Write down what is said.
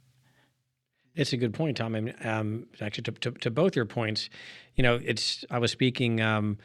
It's a good point, Tom. I mean, um, actually, to, to, to, both your points, you know, it's. I was speaking um,